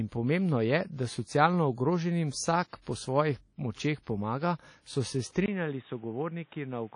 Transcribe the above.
in pomembno je, da socialno ogroženim vsak po svojih močeh pomaga, so se strinjali sogovorniki na